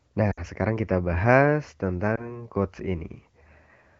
Nah, sekarang kita bahas tentang quotes ini.